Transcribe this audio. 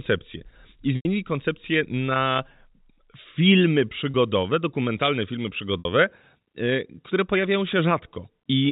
koncepcję. I zmienili koncepcję na filmy przygodowe, dokumentalne filmy przygodowe, e, które pojawiają się rzadko. I